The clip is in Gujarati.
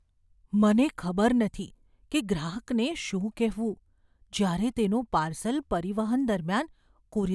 મને ખબર નથી કે ગ્રાહકને શું કહેવું, જ્યારે તેનું પાર્સલ પરિવહન દરમિયાન કુરિયર